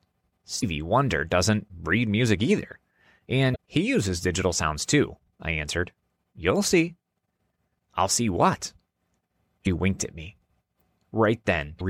Stevie Wonder doesn't read music either, and he uses digital sounds too, I answered. You'll see. I'll see what? winked at me. Right then,